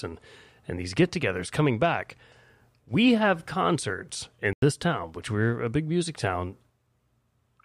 and and these get-togethers coming back. We have concerts in this town, which we're a big music town,